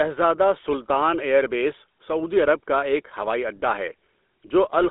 شہزادہ سلطان air base سعودی عرب کا ایک ہوائی اڈا ہے جو